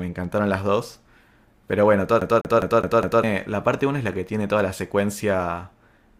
me encantaron las dos. Pero bueno, todo tiene, la parte uno es la que tiene toda la secuencia